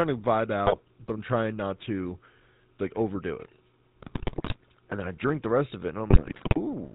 to vibe out, but I'm trying not to like overdo it. And then I drink the rest of it, and I'm like, ooh.